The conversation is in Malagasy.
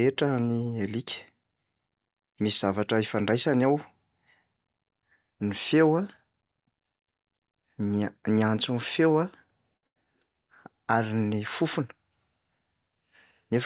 rehetra ny alika. Misy zavatra ifandraisany ao ny feo a, ny a- ny antson'ny feo, ary ny fofona, nefa